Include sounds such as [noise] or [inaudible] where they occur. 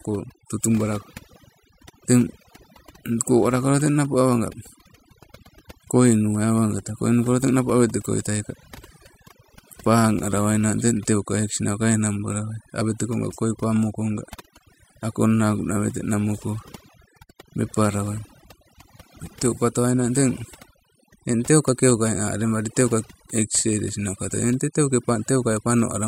[unintelligible] tutubalako, teng koalako teng napo awaga, koinuwai awagata, koinulo teng napo awetekoitaiga pang alawainang teng teuka nauka eng balawai, awetekoga koi ko amokonga, akona nawete nauko wepalawai. Teu patowainang teng, eng teuka keuka engg anawali, tenka eng anawali teuka e elesnauka otole eng te teuka teukai ponoalama